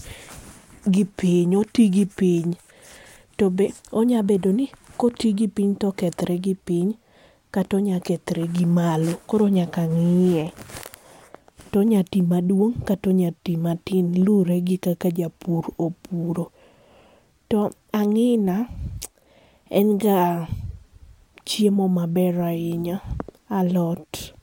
gi piny, oti gi piny to be nyalo bedo ni koti gipiny to onyalo kethore gi piny kata onyalo kethore gi malo koro nyaka ng'iye. To onyalo ti maduong' kata onyalo ti maduong' luwore gi kaka japur opuro. To ang'ina en ga chiemo maber ahinya, alot.